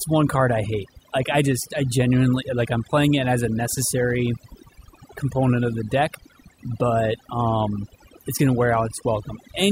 one card I hate. Like I just I genuinely like I'm playing it as a necessary component of the deck, but um it's going to wear out its welcome.